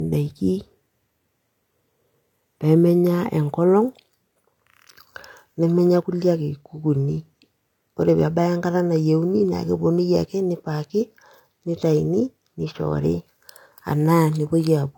daiki pemenya enkolong, nemenya kulie ake kukuuni. Ore pebaya enkata nayieuni, na keponunui ake nipaki, nitayuni, nishoori, anaa nepoi apuo